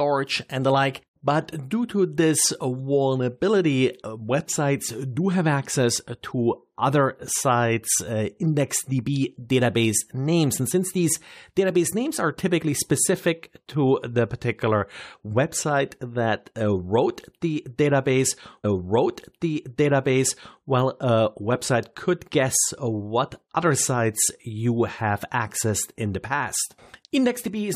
storage and the like. But due to this vulnerability, uh, websites do have access to other sites' uh, IndexedDB database names. And since these database names are typically specific to the particular website that uh, wrote the database, well, a uh, website could guess what other sites you have accessed in the past. IndexedDB is